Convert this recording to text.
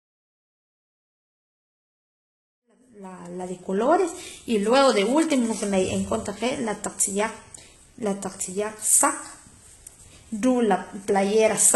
nawiik' saam naqapaam la ri colores y lo último que na ye'eem koon taqee' re' la tziyaq la taq tziyaq saq ruu' la playera saq